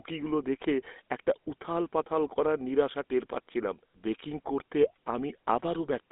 কুকিগুলো দেখে একটা উথালপাথাল করা নিরাশা টের পাচ্ছিলাম। বেকিং করতে আমি আবারও ব্যর্থ